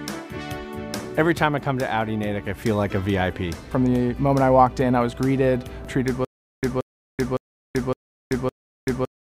Every time I come to Audi Natick, I feel like a VIP. From the moment I walked in, I was greeted, treated with